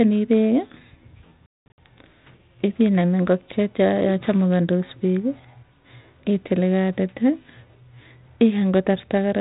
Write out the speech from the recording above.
ingokieti, ipinam ingokiet yachamukandos peeki, itli katiti igany kotarta